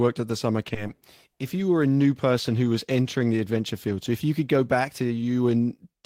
worked at the summer camp. If you were a new person who was entering the adventure field, so if you could go back to you and